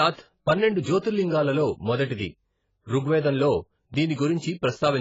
పన్నెండు జ్యోతిర్లింగాలలో మొదటిది, ఋగ్వేదంలో దీని గురించి